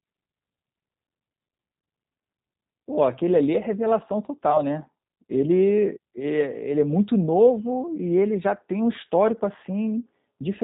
Pô, aquele ali é revelação total, né? Ele, é- ele é muito novo e ele já tem um histórico assim